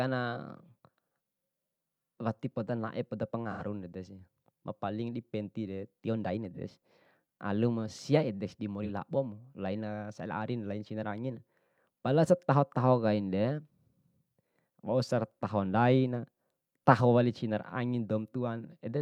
kana, wati poda nae poda pengarundedesi na paling di pentire tio ndai edesi, alum sia edesi dimori labom, laina saera arina laina cinara angin, pala setaho taho kainde, wausar taho ndaina, taho wali cina raangina, doum tuana,